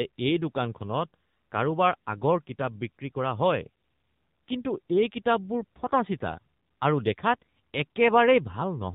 এই দোকানখনত কাৰোবাৰ আগৰ কিতাপ বিক্ৰী কৰা হয় কিন্তু এই কিতাপবোৰ ফটা-চিটা আৰু দেখাত একেবাৰেই ভাল